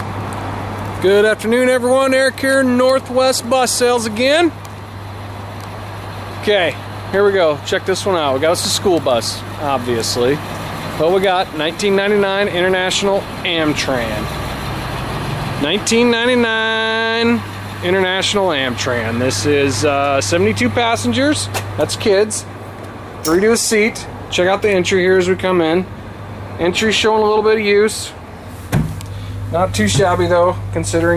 Good afternoon everyone, Eric here, Northwest Bus Sales again. Okay, here we go, check this one out. We got us a school bus, obviously. But we got 1999 International Amtran. 1999 International Amtran. This is uh, 72 passengers, that's kids. Three to a seat. Check out the entry here as we come in. Entry showing a little bit of use. Not too shabby though, considering